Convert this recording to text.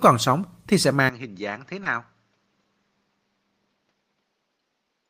còn sống thì sẽ mang hình dáng thế nào?